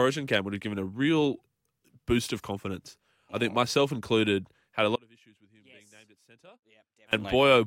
Origin game would have given a real boost of confidence. I think oh. myself included had a lot definitely. And boy, oh